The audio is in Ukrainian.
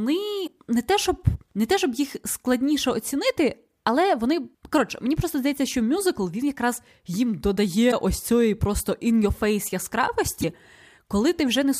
не те, щоб не те, щоб їх складніше оцінити, але вони. Коротше, мені просто здається, що мюзикл він якраз їм додає ось цієї просто in your face яскравості, коли ти вже не